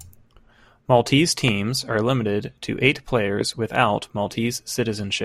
Maltese teams are limited to eight players without Maltese citizenship.